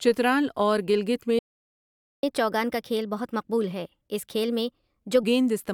چترال اور گلگت میں چوگان کا کھیل بہت مقبول ہے اس کھیل میں جو گیند استعمال